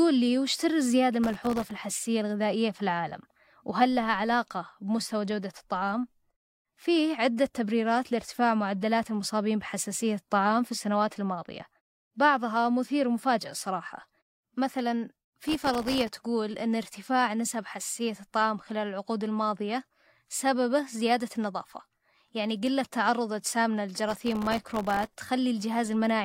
لي وش سر الزيادة الملحوظة في الحساسية الغذائية في العالم وهل لها علاقة بمستوى جودة الطعام؟ فيه عدة تبريرات لارتفاع معدلات المصابين بحساسية الطعام في السنوات الماضية بعضها مثير مفاجأة صراحة مثلا في فرضية تقول أن ارتفاع نسب حساسية الطعام خلال العقود الماضية سببه زيادة النظافة يعني قلة تعرض أجسامنا لجراثيم ميكروبات تخلي الجهاز المناعي